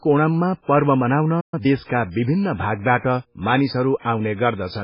कुम्भकोणममा पर्व मनाउन देशका विभिन्न भागबाट मानिसहरू आउने गर्दछन्।